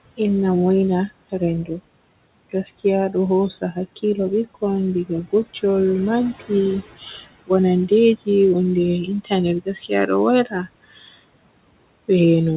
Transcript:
inna moyna rendu gaskiya ɗo hoosa hakkilo bikkon diga gojjul, manti bonendeji hunnde intanet gaskiya ɗo wayla be